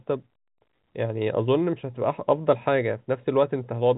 مرتب يعني اظن مش هتبقى أح- افضل حاجه في نفس الوقت انت هتقعد